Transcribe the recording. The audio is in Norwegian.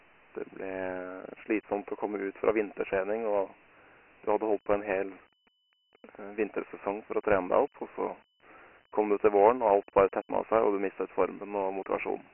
det ble slitsomt å komme ut fra vintertrening, og du hadde holdt på en hel s vintersesong for å trene deg opp, og så kom du til våren, og alt bare tetna seg, og du mistet formen og motivasjonen.